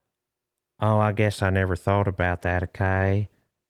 Oh, I guess I never thought about that, okay?